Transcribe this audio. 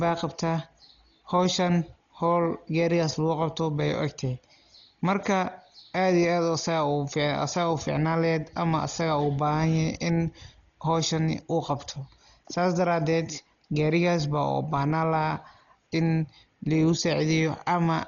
baa qabta howsha howl garigas laguqabto ey uegtehe. Marka aad iyo aad asaga uguficanaan lehed ama saga ugubahan yehe in howshan uqabto saas daraaded garigas baan ubahnaan laxaa in ligusacidheyo ama